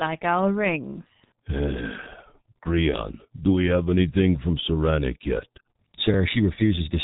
like our rings. Grion, do we have anything from Soranik yet? Sir, she refuses to